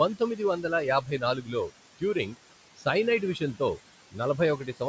పంతొమ్మిది వందల యాభై నాలుగులో, ట్యూరింగ్ సైనైడ్ విషంతో నలభై ఒకటి